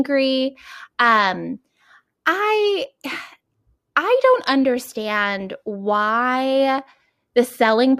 angry. Um, I, I don't understand why the selling